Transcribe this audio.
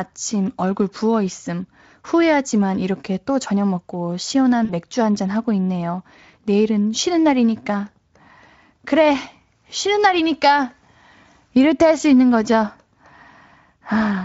아침 얼굴 부어 있음. 후회하지만 이렇게 또 저녁 먹고 시원한 맥주 한 잔 하고 있네요. 내일은 쉬는 날이니까. 그래, 쉬는 날이니까. 이럴 때 할 수 있는 거죠. 아,